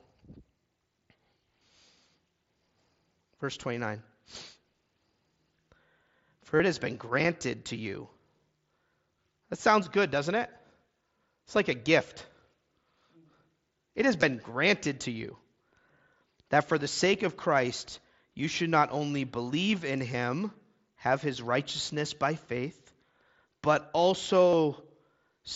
verse 29. For it has been granted to you that sounds good, doesn't it? It's like a gift. It has been granted to you that for the sake of Christ, you should not only believe in him, have his righteousness by faith, but also